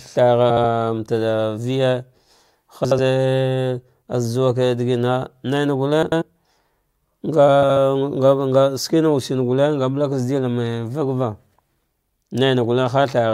thargha an te viye haz haz juwa lea ɗigina, naina gulle nga nga ngashina wuse ne galle nga balka zaɗɗma fagava naina gulle naina gulle harthargha